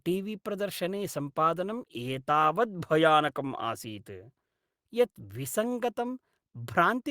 टीवीप्रदर्शने सम्पादनं एतावत् भयानकम् आसीत् यत् विसङ्गतं